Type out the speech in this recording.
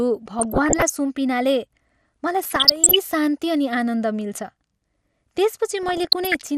भगवान्लाई सुम्पिनाले मलाई साह्रै शान्ति अनि आनन्दले मिन्छ। त्यसपछि मैले कुनै